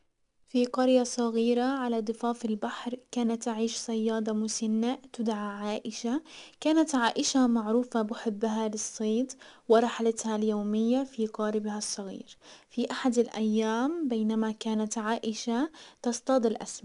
في قرية صغيرة على ضفاف البحر كانت تعيش صيادة مسنة تدعى عائشة. كانت عائشة معروفة بحبها للصيد ورحلتها اليومية في قاربها الصغير. في احد الايام بينما كانت عائشة تصطاد الاسماك